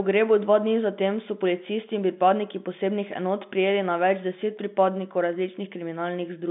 pogrebu dva dni zatem so policisti in pripadniki posebnih enot prijeli na več deset pripadnikov različnih kriminalnih